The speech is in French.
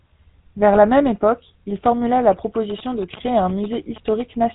Vers la même époque, il formula la proposition de créer un Musée historique